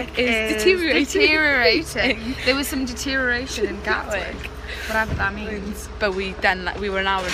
Gatwick is, is deteriorating. deteriorating there was some deterioration in Gatwick whatever that means but we then like, we were an hour and